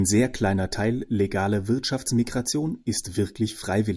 sehr kleiner Teil legaler Wirtschaftsmigration ist wirklich freiwillig.